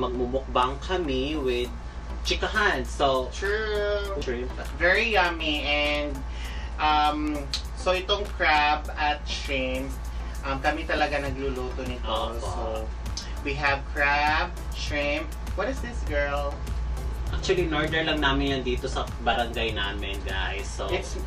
magmumukbang kami with chikahan. So, True. Shrimp. Very yummy and um, so itong crab at shrimp, um, kami talaga nagluluto nito. Opo. So, we have crab, shrimp. What is this girl? Actually, in-order lang namin yan dito sa barangay namin, guys. So, it's,